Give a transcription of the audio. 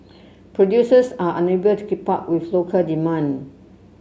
producers are unable to keep up with local demand